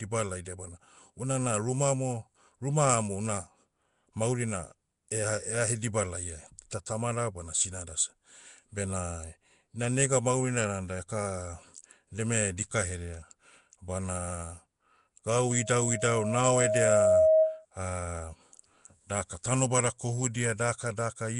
diba laidia bana, unana ruma amo- ruma amo una, mauri na, ea- ehahediba laia, ta tamada bona sinada seh. Bena, ina nega maurina dan da eka, deme dika herea. Bana, gau idauidau nao edia, daka tanobada kohudia dakadaka